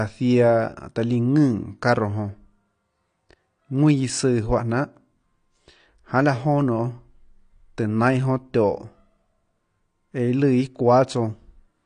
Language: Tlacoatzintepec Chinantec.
jáhå taã liã ðønè carro jonã ðuinà guiâ søã juáhã jnanhà janê laã jonã nionê tùhå nainhå jonã tióhå eå lùã iâ çuáâ tsouã